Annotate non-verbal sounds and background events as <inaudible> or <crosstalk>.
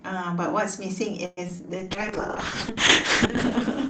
ah but what's missing is the driver <laughs>